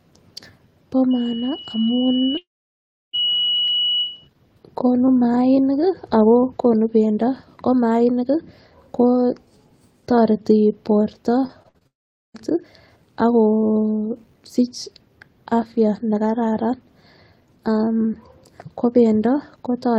Bo maana amun konu mainik akoo konu pendo ko mainik kii ko toreti borto tii ak ko kosich afya nekararan ammhh. Ko pendo kotoreti